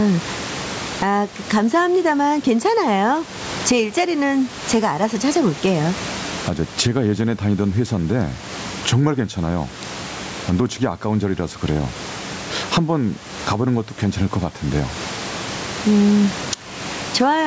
아, 그, 감사합니다만 괜찮아요. 제 일자리는 제가 알아서 찾아볼게요. 아, 저 제가 예전에 다니던 회사인데 정말 괜찮아요. 놓치기 아까운 자리라서 그래요. 한 번 가보는 것도 괜찮을 것 같은데요. 음, 좋아요.